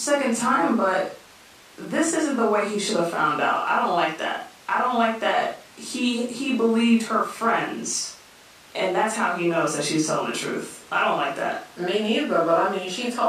second time, but this isn't the way he should have found out. I don't like that. I don't like that he he believed her friends. And that's how he knows that she's telling the truth. I don't like that. Me neither, but I mean, she told